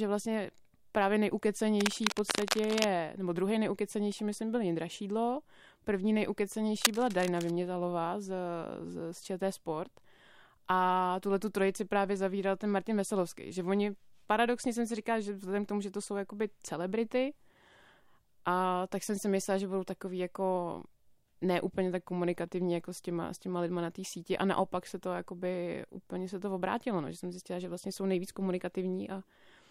že vlastně právě nejukecenější v podstatě je, nebo druhý nejukecenější, myslím, byl Jindra Šídlo, první nejukecenější byla Darina Vymětalová z, z, z ČT Sport a tuhle tu trojici právě zavíral ten Martin Veselovský, že oni paradoxně jsem si říkal, že vzhledem k tomu, že to jsou jakoby celebrity, a tak jsem si myslela, že budou takový jako ne úplně tak komunikativní jako s těma, s těma lidma na té síti a naopak se to jakoby úplně se to obrátilo, no, že jsem zjistila, že vlastně jsou nejvíc komunikativní a